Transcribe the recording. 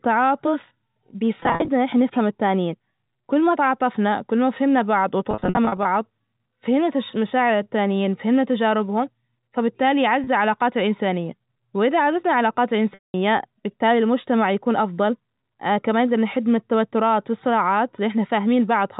التعاطف بيساعدنا إننا نفهم التانيين، كل ما تعاطفنا كل ما فهمنا بعض وتواصلنا مع بعض، فهمنا مشاعر التانيين، فهمنا تجاربهم، فبالتالى يعزز العلاقات الانسانيه و اذا عززنا العلاقات الانسانية بالتالي المجتمع يكون افضل كمان نجدر نحد من التوترات والصراعات نحن فاهمين بعد